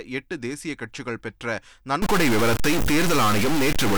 எட்டு தேசிய கட்சிகள் பெற்ற நன்கொடை விவரத்தை தேர்தல் ஆணையம் நேற்று